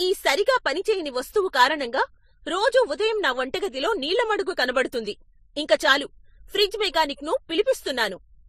ఈ సరిగా పనిచేయని వస్తువు కారణంగా రోజూ ఉదయం నా వంటగదిలో నీళ్ళ మడుగు కనబడుతుంది, ఇంక చాలు! ఫ్రిజ్ మెకానిక్ను పిలిపిస్తున్నాను.